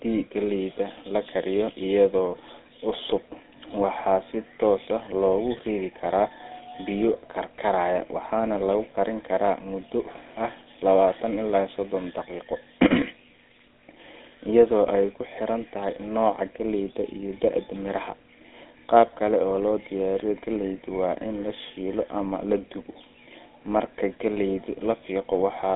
hadhii galeyda lakariyo iyado cusub waxa si toos ah loguridi karaa biyo karkaraya waxana lagukarinkaraa mudo lawataan ila iyo sodon dagigo, iyado ay kuhirantahay nicaa galeeyda iyo deedaha miraha gabkale oo lodiyariyo galeeyda wa in lashilo ama ladubo, marka galeeyda lafiiqo waxa